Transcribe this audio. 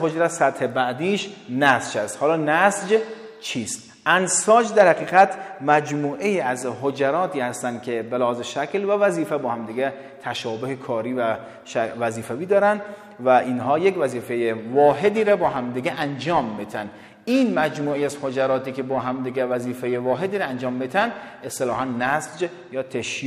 حجره سطح بعدیش نسج است حالا نسج چیست انساج در حقیقت مجموعه از حجراتی هستند که بلاز شکل و وظیفه با هم دیگه تشابه کاری و وظیفوی دارند و اینها یک وظیفه واحدی را با همدیگه انجام میتن این مجموعه از حجراتی که با همدیگه وظیفه واحدی را انجام میتن اصطلاحا نسج یا تشیو